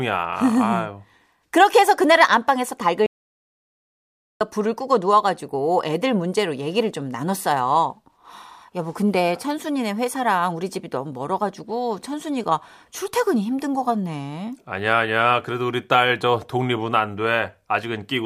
처음이야. 아유. 그렇게 해서 그날은 안방에서 닭을 불을 끄고 누워가지고 애들 문제로 얘기를 좀 나눴어요. 여보, 근데 천순이네 회사랑 우리 집이 너무 멀어가지고 천순이가 출퇴근이 힘든 것 같네. 아니야, 아니야. 그래도 우리 딸 저 독립은 안 돼. 아직은 끼고